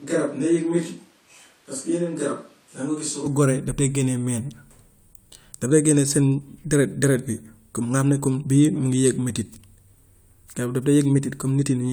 garab na yëg mettit, parce que yeneen garab danga gis su ko goree daf dee génne meen, daf dee génne seen deret, deret bi comme nga xam ne comme bii mu ngi yëg mettit. Garab daf dee yëg mettit comme nit yi nu